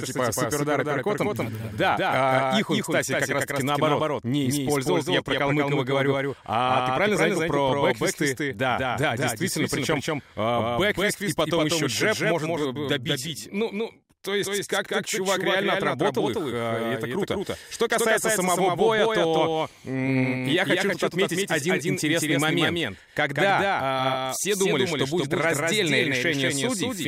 что типа суперудар апперкотом. Да-да-да. Да. А, их он, кстати, как раз-таки наоборот не использовал. Это я про Калмыкова говорю. А ты правильно заметил про бэквисты? Да, да, действительно. Причем а, бэквист и потом еще джеб может добить... Ну, то есть как-то чувак реально отработал их, а, и это круто. Что касается самого боя, то я хочу тут отметить один интересный момент. Когда э, все думали, что будет раздельное решение судей